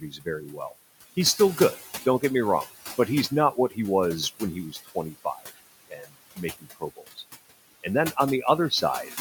very well. He's still good, don't get me wrong, but he's not what he was when he was 25 and making Pro Bowls. And then on the other side,